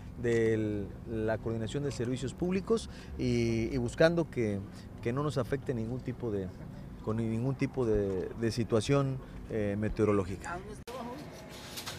de la coordinación de servicios públicos y, buscando que, no nos afecte ningún tipo de, con ningún tipo de, situación eh, meteorológica. ¡Vámonos,